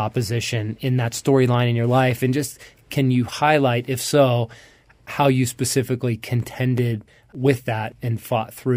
opposition in that storyline in your life? And just can you highlight, if so, how you specifically contended with that and fought through?